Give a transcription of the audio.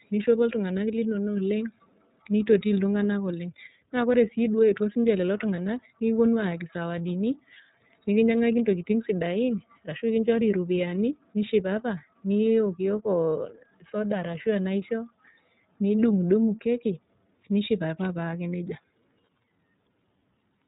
neishopo iltung'ana linono oleng' neitoti iltung'ana oleng'. Naa kore sii duo eeetuo sii ninye iltung'ana nekiwuonu aayaki zawadi nikinyang'akini intokitin sidain, arashu kiinchori iropiani, nishipapa, niokioko soda arashu enaisho nidung'udung'u keki nishipapa paake neija.